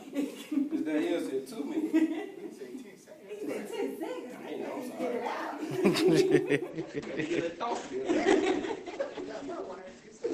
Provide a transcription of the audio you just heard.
right. Miss Danielle said two minutes. you done